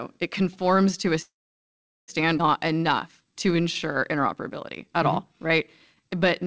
it conforms to a standard not enough to ensure interoperability at mm-hmm. all, right? But